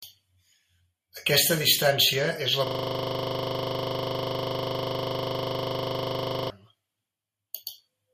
Aquesta distància és la camp.